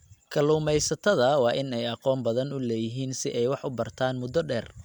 Kalluumeysatada waa in ay aqoon badan u leeyihiin si ay wax u bartaan muddo dheer.